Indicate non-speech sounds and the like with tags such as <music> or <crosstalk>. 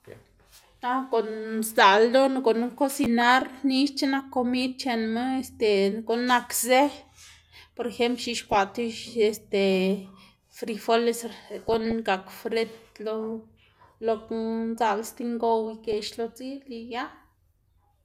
ah guꞌn sdzaꞌl ldoná gunn‑ná kosinar nixc̲h̲e nak komid c̲h̲enma este guꞌn nak zë por ejemp x̱ixkwaꞌ ti este frijoles guꞌn gak frit lo <unintelligible> knu idzaꞌl sti ngow igeꞌx lo dzil y ya.